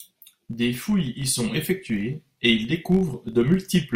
Des fouilles y sont effectuées et ils découvrent de multiples